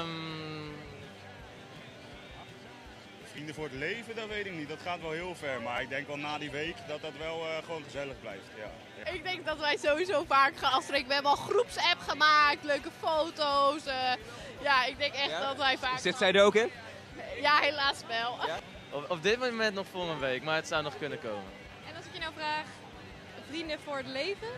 um... Vrienden voor het leven, dat weet ik niet. Dat gaat wel heel ver. Maar ik denk wel na die week dat dat wel eh, gewoon gezellig blijft. Ja. ja. Ik denk dat wij sowieso vaak gaan afspreken. We hebben al groepsapp gemaakt, leuke foto's. Eh, ja, ik denk echt dat wij vaak... Zit zij er ook in? Ja, helaas wel. Ja? Op, dit moment nog voor een week, maar het zou nog kunnen komen. En als ik je nou vraag, vrienden voor het leven